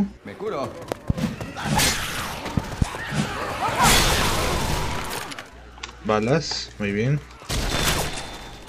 Me curo. Balas, muy bien.